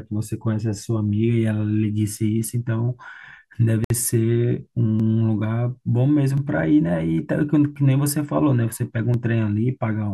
que você conhece a sua amiga e ela lhe disse isso, então deve ser um lugar bom mesmo para ir, né? E tá- que que nem você falou, né? Você pega um trem ali, paga